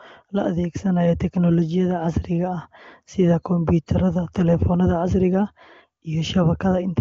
la adeegsanayo tiknoolajiyadda casriga ah sida kombiyuutarada, taleefannada casriga ah, iyo shabakadaha